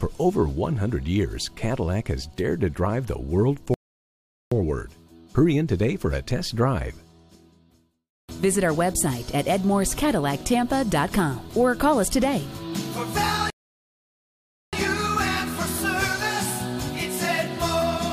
For over 100 years, Cadillac has dared to drive the world forward. Hurry in today for a test drive. Visit our website at edmorsecadillactampa.com or call us today.